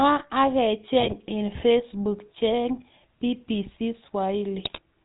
Mwa akachek eng facebook, cheng BBC Swahili